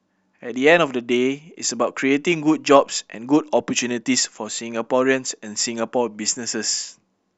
at the end of the day it's about creating good jobs and good opportunities for Singaporeans and Singapore businesses